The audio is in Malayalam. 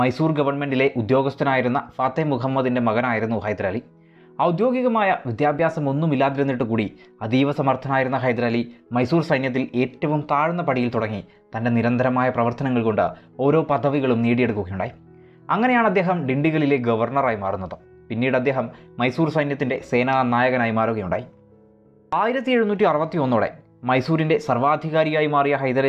മൈസൂർ ഗവൺമെൻറ്റിലെ ഉദ്യോഗസ്ഥനായിരുന്ന ഫാത്തെ മുഹമ്മദിൻ്റെ മകനായിരുന്നു ഹൈദരലി ഔദ്യോഗികമായ ഒന്നുമില്ലാതിരുന്നിട്ട് കൂടി അതീവ സമർത്ഥനായിരുന്ന ഹൈദരലി മൈസൂർ സൈന്യത്തിൽ ഏറ്റവും താഴ്ന്ന പടിയിൽ തുടങ്ങി തൻ്റെ നിരന്തരമായ പ്രവർത്തനങ്ങൾ കൊണ്ട് ഓരോ പദവികളും നേടിയെടുക്കുകയുണ്ടായി അങ്ങനെയാണ് അദ്ദേഹം ഡിണ്ടിഗലിലെ ഗവർണറായി മാറുന്നത് പിന്നീട് അദ്ദേഹം മൈസൂർ സൈന്യത്തിൻ്റെ സേനാ നായകനായി മാറുകയുണ്ടായി ആയിരത്തി എഴുന്നൂറ്റി അറുപത്തി ഒന്നോടെ മൈസൂരിൻ്റെ സർവാധികാരിയായി മാറിയ ഹൈദരലിയുടെ